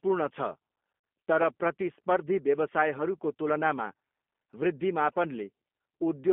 छ, तर प्रतिस्पर्धी व्यवसायहरूको तुलनामा वृद्धि मापनले